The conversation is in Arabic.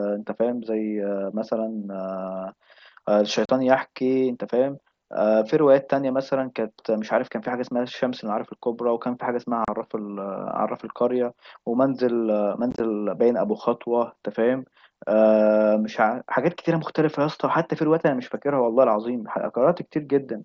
انت فاهم زي آه، مثلا آه، آه، الشيطان يحكي انت فاهم آه، في روايات تانية مثلا كانت مش عارف كان في حاجة اسمها الشمس العارف الكبرى وكان في حاجة اسمها عراف ال- عراف القرية ومنزل آه، منزل باين أبو خطوة انت فاهم آه، مش ع... حاجات كتيرة مختلفة يا اسطى حتى في روايات أنا مش فاكرها والله العظيم ح- قرأت كتير جدا انت